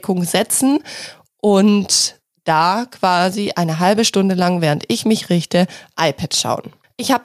setzen und da quasi eine halbe Stunde lang, während ich mich richte, iPad schauen. Ich habe